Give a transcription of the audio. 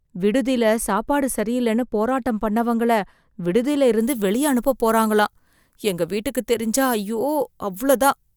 விடுதில சாப்பாடு சரியில்லன்னு போராட்டம் பண்ணவங்கள விடுதில இருந்து வெளிய அனுப்பப் போறாங்களாம். எங்க வீட்டுக்குத் தெரிஞ்சா ஐயோ அவ்ளோ தான்.